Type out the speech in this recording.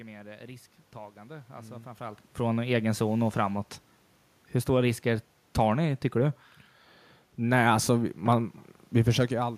mer risktagande, alltså mm. framförallt från egen zon och framåt. Hur stora risker tar ni, tycker du? Nej, alltså man, vi försöker ju